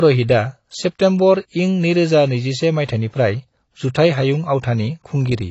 पुरोहितआ September इं 2021 माइथायनिफ्राय जुथाइ हायुं आवथानि खुंगिरि।